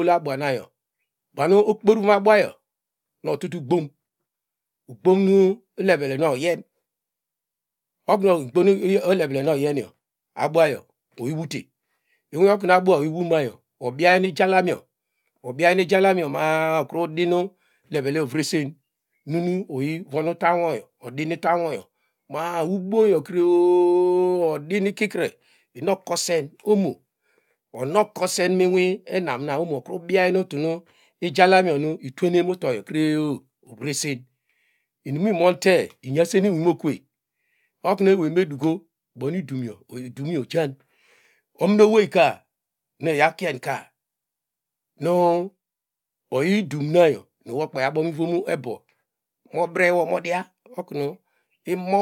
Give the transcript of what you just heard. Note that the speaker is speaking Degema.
abuanayo banu okporvom abua nu otutu gbom ogbom ulevele no oyen okim ogbon ulevele noyo oyenio abuayo oyi wute inwi okum abua oyi wunayo biany nu ijalamiyo obyay nu ijalama a okru din ulerele ovresen nu oyvon utan no odin utanwo ma ubuoyo kro- o- o odin ki kre inu okusen ono ona okose inwi enam na omo okru biyay tulu nu ijalamuyo ituenen utoyo kre ovresen inum me mimente inyanse mi nwime okuvey okun ewey me duko idinu idimyo oja ominonay enu eyakein ka nu oyi idunnayo nu no kpey abo mu ivom ebuo mobrei no modia oknu imovuka